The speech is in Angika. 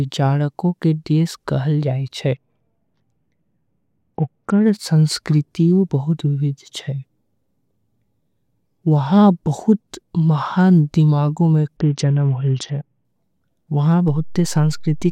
विचार से देश कहल जाए छे ओंकर। संस्कृति बहुत विविध हे वहां बहुत दिमाग वाले मन के जनम। होय होईल छे वहां बहुत ही